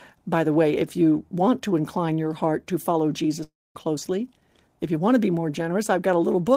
By the way, if you want to incline your heart to follow Jesus closely, if you want to be more generous, I've got a little